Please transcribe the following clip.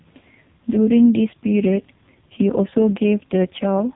during this period he also gave the child